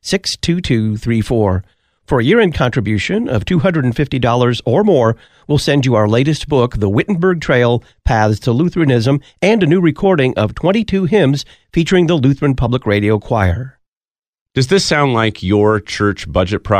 62234. For a year end contribution of $250 or more, we'll send you our latest book, The Wittenberg Trail Paths to Lutheranism, and a new recording of 22 hymns featuring the Lutheran Public Radio Choir. Does this sound like your church budget